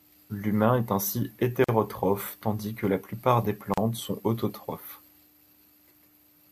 L'humain est ainsi hétérotrophe, tandis que la plupart des plantes sont autotrophes.